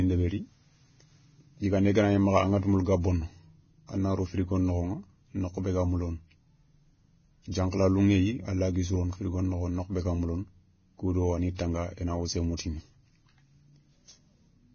ndébéri, yigandé ganagna makha angata moula ga bono a na ro frigo nokho ηa nokhou bé ga moulono, diankhalalou ηéye a layi i sou roono frigo nokho nokhou bé ga moulone kou do a ni tanga i na wassé mottini.